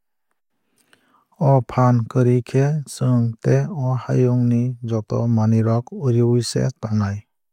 O phaan kwrwui khe chwng tei o hayung ni joto manwui rok urwui se tongnai.